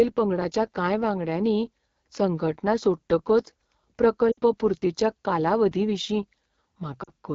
पंगडाच्या कांय वांगड्यांनी संघटना सोडटकच प्रकल्प पुर्तेच्या कालावधीविशीं म्हाका